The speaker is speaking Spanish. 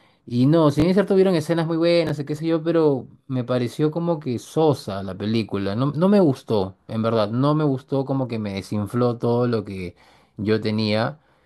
Y no, si bien es cierto, hubieron escenas muy buenas, y qué sé yo, pero me pareció como que sosa la película. No, no me gustó, en verdad, no me gustó como que me desinfló todo lo que yo tenía.